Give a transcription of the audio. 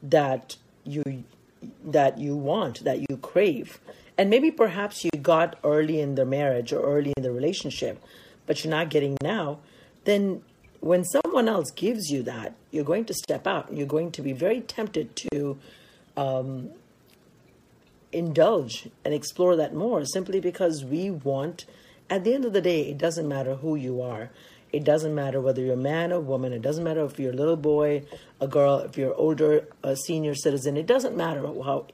that you that you want, that you crave. And maybe perhaps you got early in the marriage or early in the relationship, but you're not getting now, then when someone else gives you that, you're going to step out. You're going to be very tempted to um, indulge and explore that more simply because we want, at the end of the day, it doesn't matter who you are. It doesn't matter whether you're a man or woman. It doesn't matter if you're a little boy, a girl, if you're older, a senior citizen. It doesn't matter how,